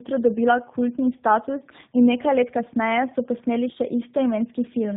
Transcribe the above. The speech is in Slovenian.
hitro dobila kultni status in nekaj let kasneje so posneli še istoimenski film.